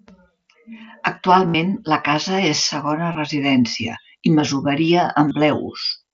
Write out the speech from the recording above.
Actualment la casa és segona residència i masoveria en ple ús.